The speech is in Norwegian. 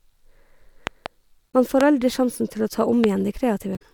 Man får aldri sjansen til å ta om igjen de kreative